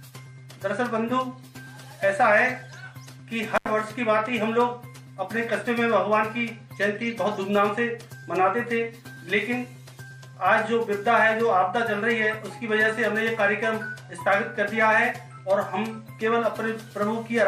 दरअसल बंधु ऐसा है कि हर वर्ष की बात ही हम लोग अपने कस्बे में भगवान की जयंती बहुत धूमधाम से मनाते थे लेकिन आज जो विपदा है जो आपदा चल रही है उसकी वजह से हमने ये कार्यक्रम स्थगित कर दिया है और हम केवल अपने प्रभु की